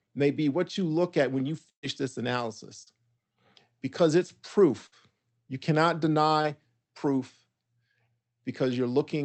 may be what you look at when you finish this analysis, because it's proof. You cannot deny proof because you're looking